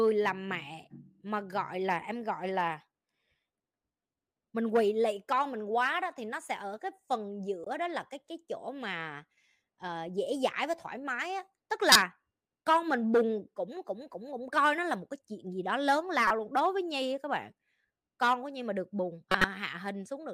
làm mẹ mà gọi là em gọi là mình quỳ lạy con mình quá đó thì nó sẽ ở cái phần giữa đó là cái cái chỗ mà uh, dễ dãi và thoải mái á. tức là con mình bùng cũng cũng cũng cũng coi nó là một cái chuyện gì đó lớn lao luôn đối với nhi các bạn con của nhi mà được bùng à, hạ hình xuống được